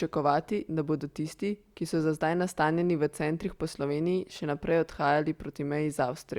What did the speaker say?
pričakovati, da bodo tisti, ki so za zdaj nastanjeni v centrih po Sloveniji, še naprej odhajali proti meji z Avstrijo.